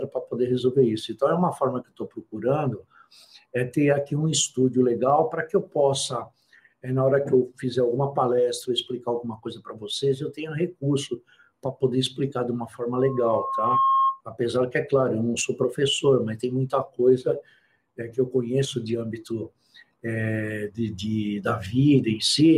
para poder resolver isso. Então é uma forma que eu estou procurando, é ter aqui um estúdio legal para que eu possa, é, na hora que eu fizer alguma palestra, ou explicar alguma coisa para vocês, eu tenha recurso para poder explicar de uma forma legal, tá? Apesar que, é claro, eu não sou professor, mas tem muita coisa é, que eu conheço de âmbito é, de, de, da vida em si,